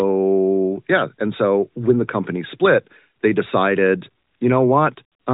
so, yeah. And so when the company split, they decided, you know what?